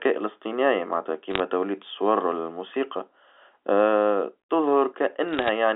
الاصطناعي معناتها كيما تولية الصور والموسيقى تظهر كأنها يعني